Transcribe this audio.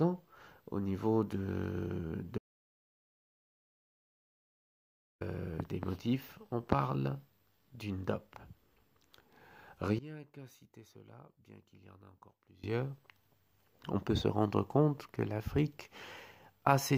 au niveau de, euh, des motifs, on parle d'une dope. Rien qu'à citer cela, bien qu'il y en a encore plusieurs, on peut se rendre compte que l'Afrique a ses